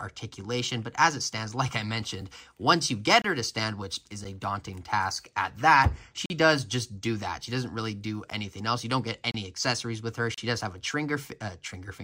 articulation. But as it stands, like I mentioned, once you get her to stand, which is a daunting task at that, she does just do that. She doesn't really do anything else. You don't get any accessories with her. She does have a trigger, uh, trigger